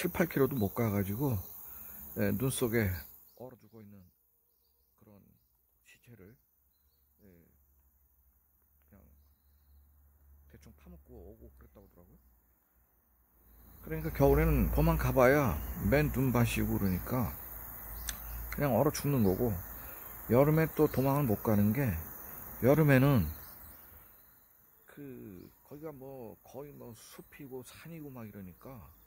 7, 8km도 못 가가지고 예, 눈 속에 얼어 죽어 있는 그런 시체를 예, 그냥 대충 파묻고 오고 그랬다고 하더라고요. 그러니까 겨울에는 범만 가봐야 맨 눈밭이고 그러니까 그냥 얼어 죽는 거고 여름에 또 도망을 못 가는 게 여름에는 그 거기가 뭐 거의 뭐 숲이고 산이고 막 이러니까